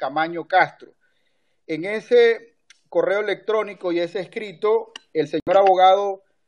Camaño Castro. En ese correo electrónico y ese escrito, el señor abogado,